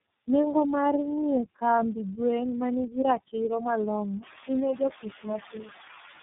nengo mar nyie chiemb gwen manigi ratiro malongo hinyo jopith mathiso